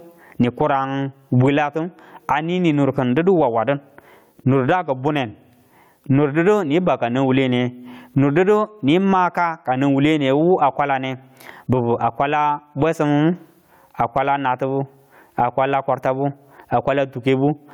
ni kuran bulatu, a nini nurkin didu wa wadin mur da kibu nen nur didu ni maka Kannan wuwule niye wu a kwalane, biby a kwala bwesimu, a kwala natibu, a kwala kwartabu, a kwala tukebu,